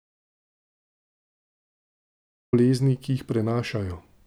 bolezni, ki jih prenašajo.